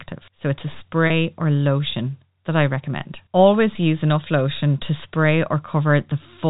effective. So it's a spray or lotion that I recommend. Always use enough lotion to spray or cover the full